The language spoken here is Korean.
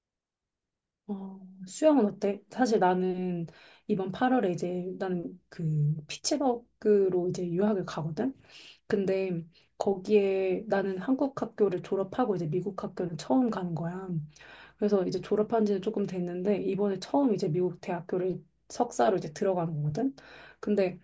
어, 수영은 어때? 사실 나는 이번 8월에 이제 나는 그 피츠버그로 이제 유학을 가거든? 근데 거기에 나는 한국 학교를 졸업하고 이제 미국 학교는 처음 가는 거야. 그래서 이제 졸업한 지는 조금 됐는데 이번에 처음 이제 미국 대학교를 석사로 이제 들어가는 거거든. 근데